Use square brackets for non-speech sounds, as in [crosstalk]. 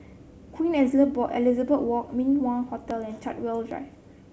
Queen [unintelligible] Elizabeth Walk Min Wah Hotel and Chartwell Drive